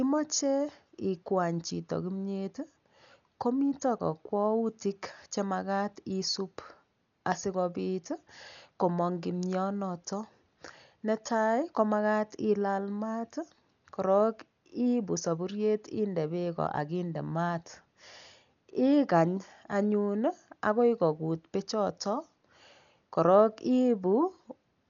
imoche chito kimyet komito kokwoutik chemakat isup asikopit komong kimyonotok netai komakat ilal mat korom ipu sopuriet inde peko akindemaat akany anyun akoi kokuut pechoton korok ipu